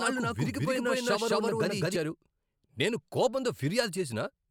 వాళ్ళు నాకు విరిగిపోయిన షవర్ ఉన్న గది ఇచ్చారు, నేను కోపంతో ఫిర్యాదు చేసినా